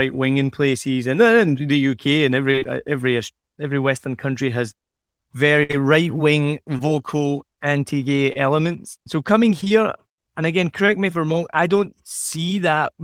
right wing in places, and then the UK and every uh, every every Western country has very right wing vocal anti gay elements. So coming here, and again, correct me if I'm wrong, I don't see that